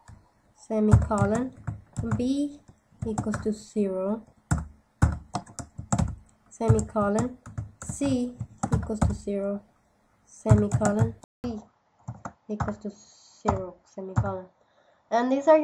semicolon b equals to 0 semicolon c equals to 0 semicolon d equals to 0 semicolon and these are